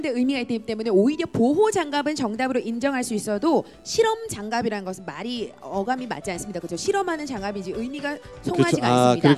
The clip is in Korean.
데 의미가 있기 때문에 오히려 보호 장갑은 정답으로 인정할 수 있어도 실험 장갑이라는 것은 말이 어감이 맞지 않습니다. 그렇죠? 실험하는 장갑이지 의미가 송하지가 그렇죠. 아, 않습니다. 그렇기